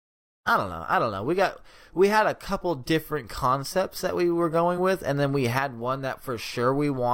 I don't know. I don't know. We got we had a couple different concepts that we were going with, and then we had one that for sure we